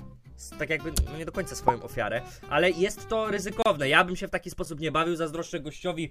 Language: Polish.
tak jakby no nie do końca swoją ofiarę, ale jest to ryzykowne. Ja bym się w taki sposób nie bawił, zazdroszczę gościowi,